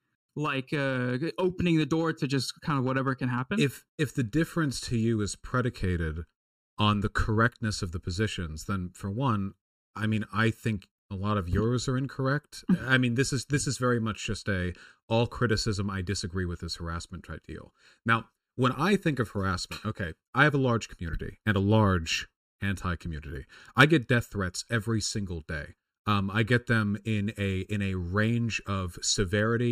like uh opening the door to just kind of whatever can happen if if the difference to you is predicated on the correctness of the positions then for one i mean i think a lot of yours are incorrect. I mean, this is this is very much just a all criticism I disagree with is harassment type deal. Now, when I think of harassment, okay, I have a large community and a large anti-community. I get death threats every single day. Um, I get them in a in a range of severity,